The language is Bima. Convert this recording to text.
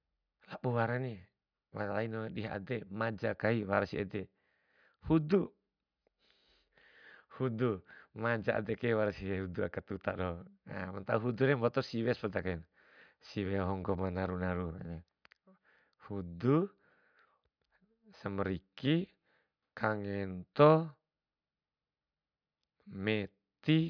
Labo warani, ma malain dihi ade, maja kai warasi ede, hudu, hudu, maja adeke warasi hudu aka tota dohom. Nah mantau hudure mboto siwe sepoda kain, siwe ma honggo naru naru. Hudu, samariki, kangento, meti,